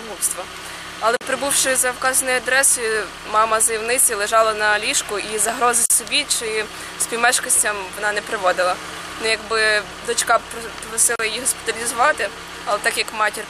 самогубства. Але прибувши за вказаною адресою, мама заявниці лежала на ліжку і загрози собі чи співмешканцям вона не приводила. Ну, якби дочка просила її госпіталізувати, але так як матір